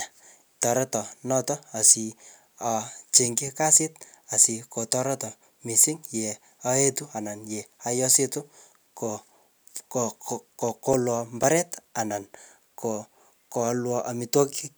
Toreto notok asiachengchi kasit, asikotoreto missing ye aetu anan ye aositu ko-ko-kokolwo mbaret anan ko-koalwa amitwogik